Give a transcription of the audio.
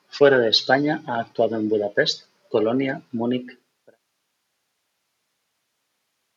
Fuera de España ha actuado en Budapest, Colonia, Múnich, Praga, Salzburgo o Viena.